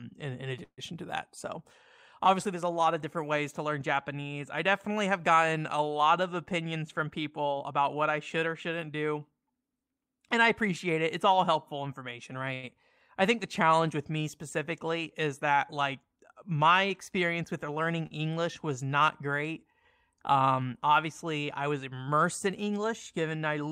in, in addition to that, so obviously there's a lot of different ways to learn Japanese. I definitely have gotten a lot of opinions from people about what I should or shouldn't do. And I appreciate it. It's all helpful information, right? I think the challenge with me specifically is that like my experience with learning English was not great. Um, obviously, I was immersed in English given I